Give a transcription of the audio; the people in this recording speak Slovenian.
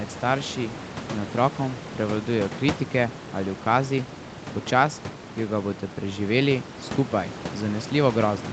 med starši in otrokom prevladujejo kritike ali ukazi, bo čas, ki ga boste preživeli skupaj, zanesljivo grozen.